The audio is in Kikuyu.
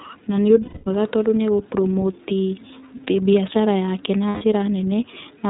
na nĩ ũndũ mwega tondũ nĩ gũprũmũti biacara yake na njĩra nene, na